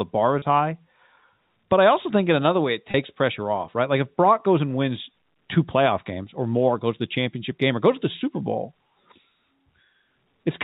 bar is high. But I also think in another way, it takes pressure off, right? Like, if Brock goes and wins two playoff games or more, goes to the championship game or goes to the Super Bowl, it's